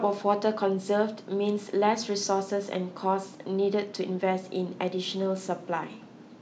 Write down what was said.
of water conserved means less resources and costs needed to invest in additional supply